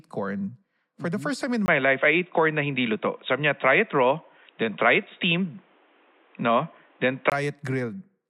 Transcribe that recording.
corn for mm-hmm. the first time in my life I ate corn na hindi luto sabi niya try it raw then try it steamed no then try it grilled